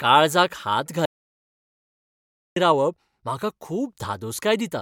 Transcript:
काळजाक हात घालपी रावप म्हाका खूब धादोसकाय दिता.